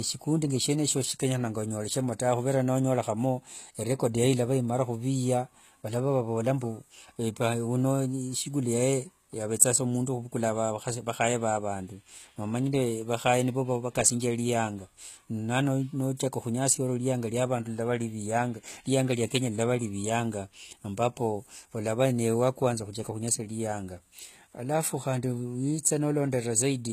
shikundi nga shieneshio shikenyekhana onyorekhemo tawe. Shichira nonyorekhanamo walanyola irekodi yao nimarire khuviya. Valava vavola mbu uno ishighuli yae avethangasa mundu wakhuvukula vakhasi vakhaye va vandu. Nomanyire vakhaye nivakasinjia liyanga. Nano nochaka khunyasia liyanga lia vandu lilava liviyanga, liyanga lia kenya lilialava liviyanga ambapo newe wa kwanza khuchaka khunyasia liyanga. Alafu khandi niwitha nolonderera